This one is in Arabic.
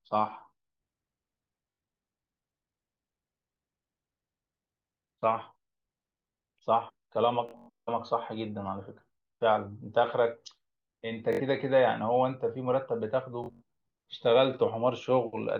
صح صح صح كلامك كلامك صح جدا على فكرة فعلا انت اخرك انت كده كده يعني هو انت في مرتب بتاخده اشتغلت حمار شغل